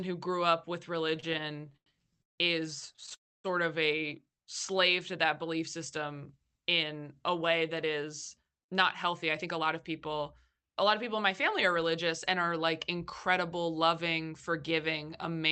who grew up with religion is sort of a slave to that belief system in a way that is not healthy. I think a lot of people a lot of people in my family are religious and are like incredible, loving, forgiving,